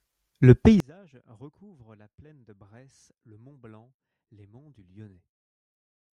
Le paysage recouvre la plaine de Bresse, le mont Blanc, les monts du Lyonnais.